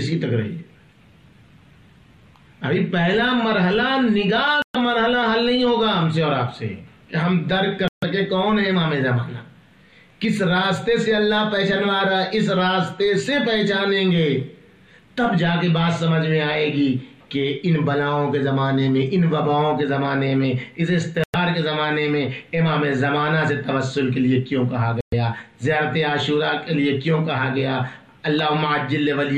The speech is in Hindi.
इसी तक रहिए अभी पहला मरहला निगाह का मरहला हल नहीं होगा हमसे और आपसे हम दर्क कर सके कौन है इमाम जमाना किस रास्ते से अल्लाह पहचानवा रहा है इस रास्ते से पहचानेंगे तब जाके बात समझ में आएगी कि इन बलाओं के ज़माने में इन वबाओं के ज़माने में इस इसतरार के ज़माने में इमाम ज़माना से तवसल के लिए क्यों कहा गया ज़्यारत आशूरा के लिए क्यों कहा गया अल्लाह माजिल वली